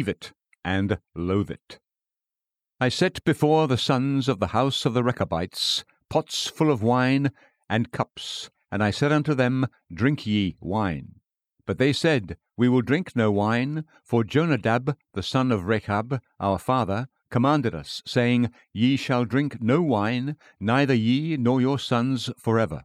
it and loathe it. I set before the sons of the house of the Rechabites pots full of wine and cups, and I said unto them, Drink ye wine. But they said, We will drink no wine, for Jonadab, the son of Rechab, our father, commanded us, saying, Ye shall drink no wine, neither ye nor your sons forever.